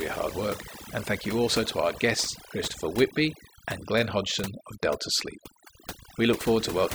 your hard work, and thank you also to our guests, Christopher Whitby and Glenn Hodgson of Delta Sleep. We look forward to welcoming